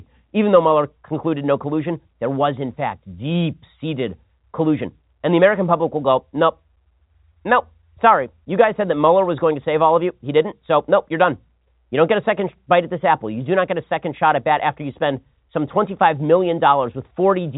even though Mueller concluded no collusion, there was in fact deep seated collusion. And the American public will go, nope, nope, sorry. You guys said that Mueller was going to save all of you. He didn't. So, nope, you're done. You don't get a second bite at this apple. You do not get a second shot at bat after you spend some $25 million with 40